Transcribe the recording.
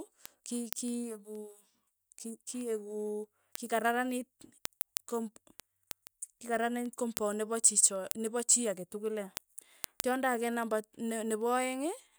ki- ki- ki eku ki- ki- kieku ki kararanit komp kikararanit kompaund nepo chicho nepo chii ake tukul ee, tyondo ake namba tu nepa aeng' ne-